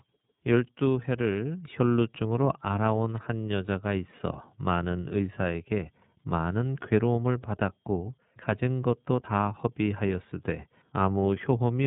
1 2회를 혈루증으로 알아온 한 여자가 있어 많은 의사에게 많은 괴로움을 받았고 가진 것도 다 허비하였으되 아무 효험이